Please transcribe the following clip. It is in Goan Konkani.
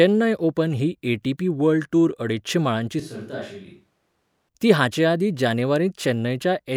चेन्नय ओपन ही ए.टी.पी. वर्ल्ड टूर अडेचशें माळांची सर्त आशिल्ली. ती हाचे आदीं जानेवारींत चेन्नयच्या